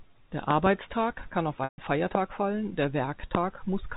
Der Arbeitstag kann auf einen Feiertag fallen, der Werktag muss